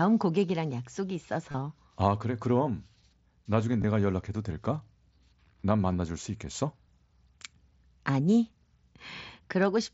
다음 고객이랑 약속이 있어서. 아, 그래? 그럼 나중에 내가 연락해도 될까? 난 만나줄 수 있겠어? 아니, 그러고